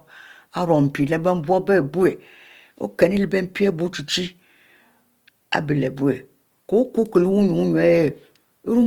ari rumpi leh biebuimbo ari bieleh biu kkwu kiee leh wunu ljieh lhieh, ari rumu